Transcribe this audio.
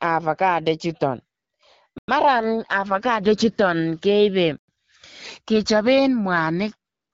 ovacadosheek chutoon maraan ovacado chutoon keibe kechapeen mwanig